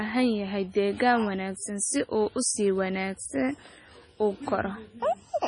baahan yahay deegaan wanaagsan si uu si wanaagsan u koro.